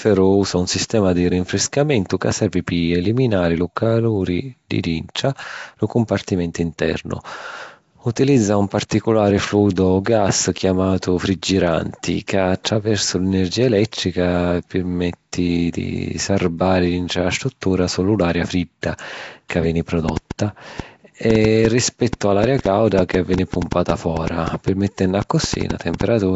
usa un sistema di rinfriscamentu ca servi pi eliminari lu caluri di dintra lu cumpartimentu 'nternu. Utilizza un particulari fluidu o gas, chiamatu friggiranti, ca attraversu l’energìa elèttrica pirmetti di sarbari dintra la struttura sulu l’aria fridda, ca veni produtta, rispettu a l’aria càuda ca veni pumpata fora, pirmittennu accussì na temperatura